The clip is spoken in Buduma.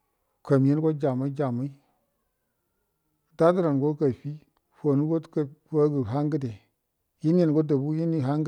kamiyango jammai jammai dadərango gaffi fuwango fuwago ha ngəde iniyango dabagə ini ngə ha